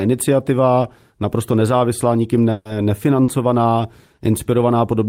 iniciativa, naprosto nezávislá, nikým ne, nefinancovaná, inspirovaná podobnými